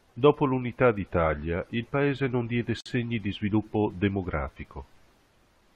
Dopo l'unità d'Italia, il paese non diede segni di sviluppo demografico.